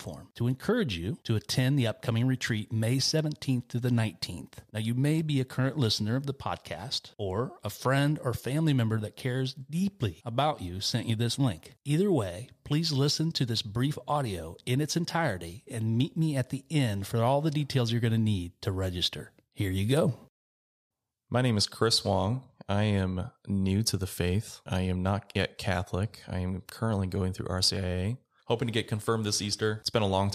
to encourage you to attend the upcoming retreat May 17th through the 19th. Now, you may be a current listener of the podcast or a friend or family member that cares deeply about you sent you this link. Either way, please listen to this brief audio in its entirety and meet me at the end for all the details you're going to need to register. Here you go. My name is Chris Wong. I am new to the faith. I am not yet Catholic. I am currently going through RCIA, hoping to get confirmed this Easter. It's been a long